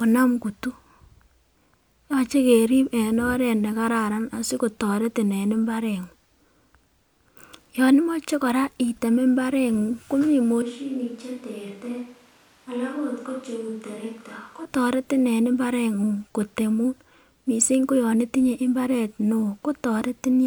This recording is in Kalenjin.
konam kutu, yoche kerib en oret nekararan asikotoret en imbarenguny. Yon imoche Koraa item imbarenguny komii moshinit cheterter alak ot ko cheu terekta kotoreti en imbarenguny kotemun missing koyon itinye imbaret neo kotoretin